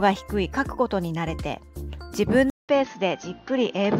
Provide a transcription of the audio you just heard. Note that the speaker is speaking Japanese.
が低い書くことに慣れて自分のペースでじっくり英